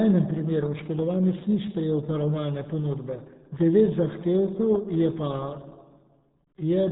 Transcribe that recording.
enem primeru oškodovanec ni sprejel poravnalne ponudbe, devet zahtevkov je pa je